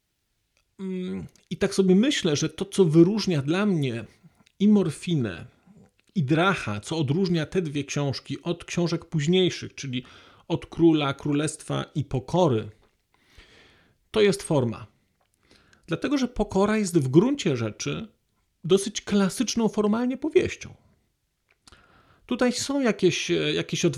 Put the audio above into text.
Mm, I tak sobie myślę, że to, co wyróżnia dla mnie i morfinę, i Dracha, co odróżnia te dwie książki od książek późniejszych, czyli od króla, królestwa i pokory, to jest forma. Dlatego, że pokora jest w gruncie rzeczy dosyć klasyczną formalnie powieścią. Tutaj są jakieś, e, jakieś